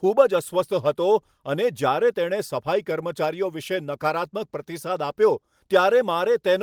ખૂબ જ અસ્વસ્થ હતો અને જ્યારે તેણે સફાઈ કર્મચારીઓ વિશે નકારાત્મક પ્રતિસાદ આપ્યો ત્યારે મારે તેનો